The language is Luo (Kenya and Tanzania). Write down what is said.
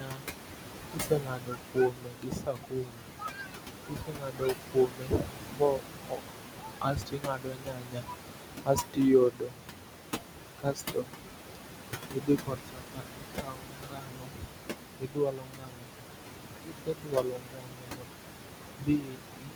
Kiseng'ado kuome gi sahumu. Kiseng'ado kuomo kasto ing'ado nyanya kasto i odo. Kasto idhi kor chapat. Ikaw ngano. Idwalo ngano. Kisedwalo ngano no bi